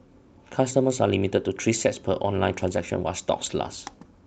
customers are limited to three sets per online transaction while stocks last